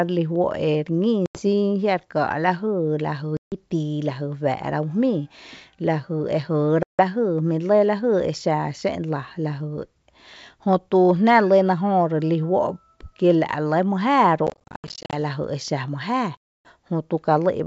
arelí juó’ ere ñín sin eajia’ re káa’ lajy, lajy tii lajy juⱥⱥ’ rá’ ju jmíi lajy e jɇɇ lajý jmí lɇ lajý exa xé’n la lajy jötu jná lyna jö ere lí juó’ kí la’ relɇ mý jáaá ro’ aexa lajy exa mý jáaá jötu kalý’